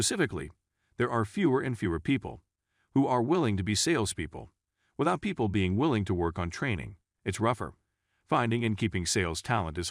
specifically, there are fewer and fewer people who are willing to be salespeople. Without people being willing to work on training, it's rougher. Finding and keeping sales talent is